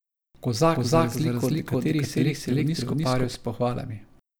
Kozak za razliko od nekaterih selektorjev ni skoparil s pohvalami.